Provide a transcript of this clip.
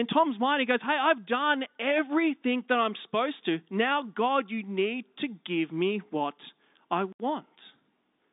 Tom's mind, he goes, Hey, I've done everything that I'm supposed to. Now, God, you need to give me what I want.